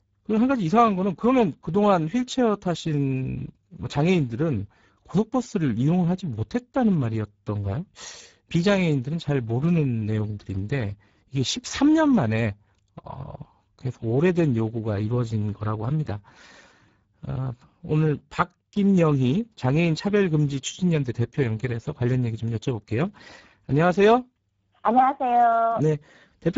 그 한 가지 이상한 거는 그러면 그동안 휠체어 타신 뭐 장애인들은 고속버스를 이용을 하지 못했다는 말이었던가요? 비장애인들은 잘 모르는 내용들인데 이게 13년 만에 어, 그래서 오래된 요구가 이루어진 거라고 합니다. 어, 오늘 박 김영희 장애인 차별금지 추진연대 대표 연결해서 관련 얘기 좀 여쭤볼게요. 안녕하세요. 안녕하세요. 네.